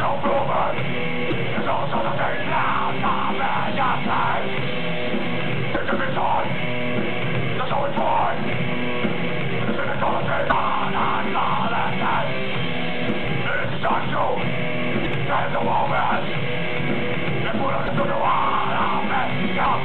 Turn